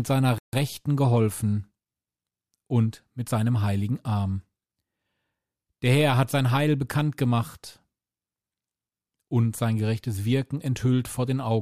seiner Rechten geholfen und mit seinem heiligen Arm. Der Herr hat sein Heil bekannt gemacht und sein gerechtes Wirken enthüllt vor den Augen